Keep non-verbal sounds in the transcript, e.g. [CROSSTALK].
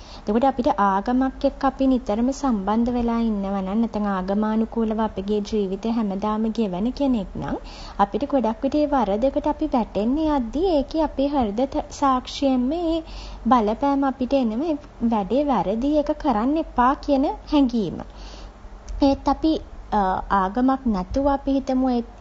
එතකොට අපිට ආගමක් එක්ක [HESITATION] අපි නිතරම [HESITATION] සම්බන්ධ වෙලා ඉන්නවා නම් [HESITATION] නැත්තම් ආගමානුකූලව අපගේ ජීවිතේ හැමදාම ගෙවන කෙනෙක් නම් [HESITATION] අපිට ගොඩක් විට ඒ වරදකට වැටෙන්න යද්දී [HESITATION] ඒකේ අපේ හෘද සාක්ෂියෙන්ම ඒ [HESITATION] බලපෑම එනවා [HESITATION] ඒ වැඩේ වැරදියි [HESITATION] ඒක කරන්න එපා කියන හැඟීම. ඒත් අපි [HESITATION] ආගමක් නැතුව අපි හිතමු